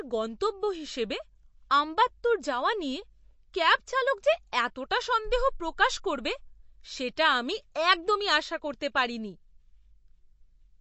গন্তব্য হিসেবে আম্বাত্তুর যাওয়া নিয়ে ক্যাব চালক যে এতটা সন্দেহ প্রকাশ করবে সেটা আমি একদমই আশা করতে পারিনি।